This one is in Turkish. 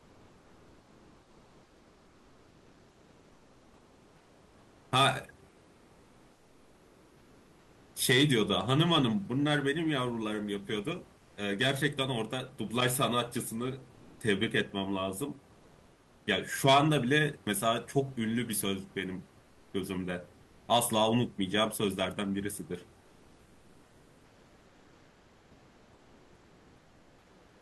Ha şey diyordu hanım hanım bunlar benim yavrularım yapıyordu. Ee, gerçekten orada dublaj sanatçısını tebrik etmem lazım. Ya şu anda bile mesela çok ünlü bir söz benim gözümde. Asla unutmayacağım sözlerden birisidir.